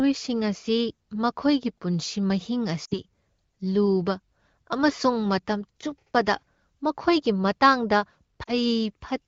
ꯑꯁꯤ ꯃꯈꯣꯏꯒꯤ ꯄꯨꯟꯁꯤ ꯃꯍꯤꯡ ꯑꯁꯤ ꯂꯨꯕ ꯑꯃꯁꯨꯡ ꯃꯇꯝ ꯆꯨꯞꯄꯗ ꯃꯈꯣꯏꯒꯤ ꯃꯇꯥꯡꯗ ꯐꯩ